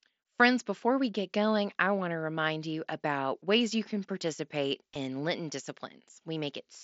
Friends, before we get going, I want to remind you about ways you can participate in Lenten disciplines. We make it